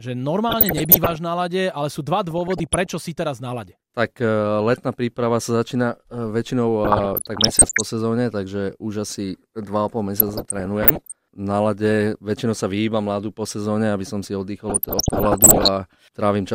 že normálne nebývaš na lade, ale sú dva dôvody, prečo si teraz na lade. Tak e, letná príprava sa začína e, väčšinou e, tak mesiac po sezóne, takže už asi 2,5 mesiaca trénujem. Na lade väčšinou sa vyhýbam ľadu po sezóne, aby som si oddychol od toho ľadu a trávim